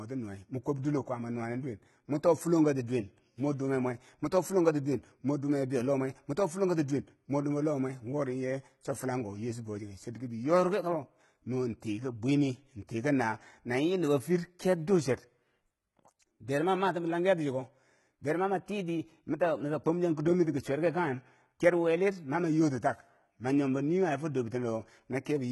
kinuyan mo kwob dilo kwama nuwanen muto fullon katiduwen mor dumemwe bibleyo loh mwemato fullon kaduwen mur nubolomwe whori cho filango yeechu bouchighe yorikabo mo in tikibwi mi tikina na yenubofir ker durcher mama matem bilangiyu ker durcher mana matem bilangiya tichigho mama titimeta ghomchan dur mer tiki chwerka kanghe ker welin mama yotitak ma nyamba tikanghe fo dorbe tenerowo noke yeechu